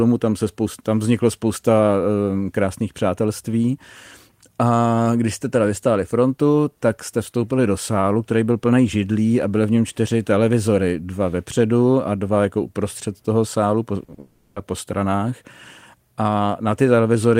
tam, se spousta, tam vzniklo spousta um, krásných přátelství. A když jste teda vystáli frontu, tak jste vstoupili do sálu, který byl plný židlí a byly v něm čtyři televizory, dva vepředu a dva jako uprostřed toho sálu, po stranách. A na ty televizory